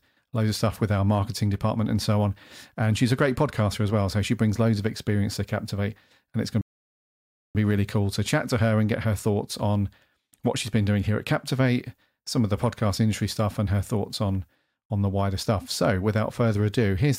loads of stuff with our marketing department and so on. And she's a great podcaster as well. So she brings loads of experience to Captivate. And it's going to be really cool to chat to her and get her thoughts on what she's been doing here at Captivate, some of the podcast industry stuff, and her thoughts on on the wider stuff. So, without further ado, here's